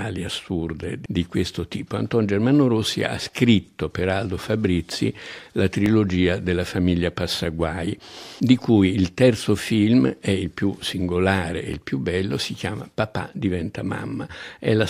assurde di questo tipo. Anton Germano Rossi ha scritto per Aldo Fabrizi la trilogia della famiglia Passaguai, di cui il terzo film è il più singolare e il più bello, si chiama Papà diventa mamma. È la